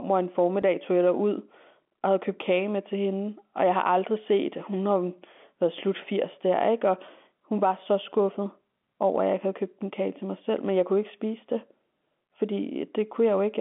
mormor en formiddag, tog jeg derud og havde købt kage med til hende. Og jeg har aldrig set, at hun har været slut 80 der, ikke? Og hun var så skuffet over, at jeg ikke havde købt en kage til mig selv, men jeg kunne ikke spise det. Fordi det kunne jeg jo ikke,